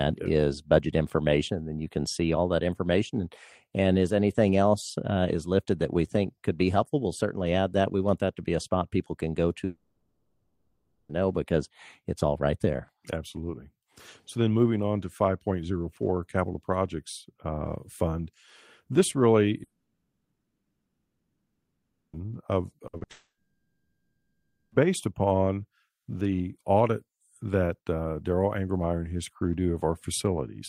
that is budget information. Then you can see all that information. And, and is anything else uh, is lifted that we think could be helpful, we'll certainly add that. We want that to be a spot people can go to know because it's all right there. Absolutely. So then moving on to 5.04 Capital Projects uh, Fund, this really of, of based upon the audit that uh, Daryl Angermeyer and his crew do of our facilities.